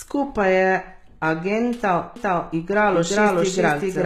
Skupaj je agenta igralo šest igralcev.